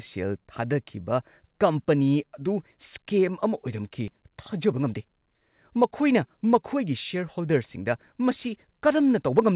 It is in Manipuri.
ꯁꯦꯜ ꯊꯥꯗꯈꯤꯕ ꯀꯝꯄꯅꯤ ꯑꯗꯨ ꯁ꯭ꯀꯦꯝ ꯑꯃ ꯑꯣꯏꯔꯝꯈꯤ ꯊꯥꯖꯕ ꯉꯝꯗꯦ꯫ ꯃꯈꯣꯏꯅ ꯃꯈꯣꯏꯒꯤ ꯁꯦꯌꯔꯍꯣꯜꯗꯔꯁꯤꯡꯗ ꯃꯁꯤ ꯀꯔꯝꯅ ꯇꯧꯕ